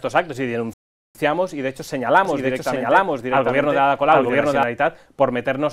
estos actos y denunciamos y de hecho señalamos directamente al gobierno de Ada Colau y de la Generalitat por meternos